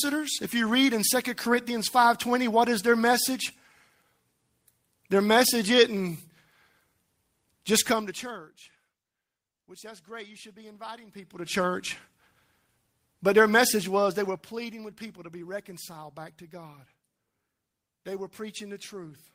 if you read in 2 Corinthians 5:20, what is their message? Their message isn't just come to church, which that's great. You should be inviting people to church. But their message was they were pleading with people to be reconciled back to God. They were preaching the truth.